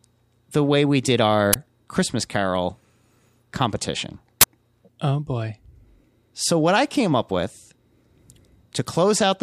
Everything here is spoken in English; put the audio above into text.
the way we did our Christmas Carol competition. Oh boy. So what I came up with to close out